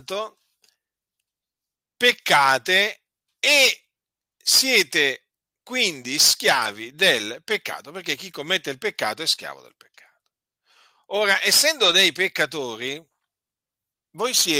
peccate e siete quindi schiavi del peccato, perché chi commette il peccato è schiavo del peccato. Ora, essendo dei peccatori, voi